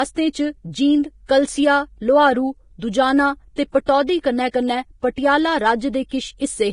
रियासतें च जींद, कलसिया, लोहारू, दुजाना ते पटौदी कन्नै कन्नै पटियाला राज्य दे किश हिस्से